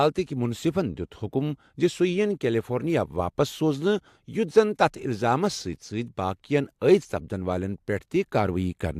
عدالتٕکۍ مُنصِفن دیُت حکم زِ سُہ ییٖن کیلِفورنِیا واپس سوزنہٕ یُتھ زن تتھ اِلزامس سٕتۍ سٕتۍ باقِین عٲید سپدن والٮ۪ن پیٹھ تہِ كاروٲیی كرنہٕ